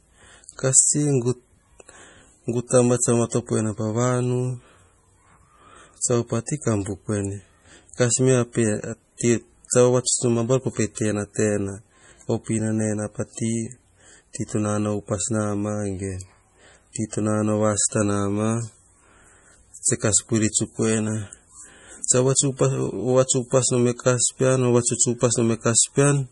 Kas tsi agui taba tsan matopo ena pa vanu. Tsa op pati ka bukoene, kas me tsan vavatuts nom abuar kopete nata ena op inana ena pati to nanao upas nama. Ge ti tonanao vasata nama tse kas puiri tsuk ena voaats upas vavatuts upa nom e kas pean